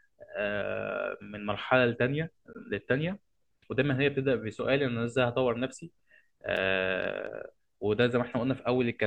آه، من مرحلة لتانية للتانية ودايما هي بتبدأ بسؤال ان انا ازاي هطور نفسي آه، وده زي ما احنا قلنا في اول